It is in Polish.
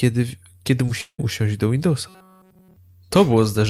kiedy, kiedy musiałem usiąść do Windowsa. To było zderzenie.